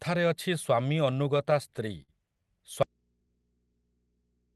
କଥାରେ ଅଛି ସ୍ୱାମୀ ଅନୁଗତା ସ୍ତ୍ରୀ,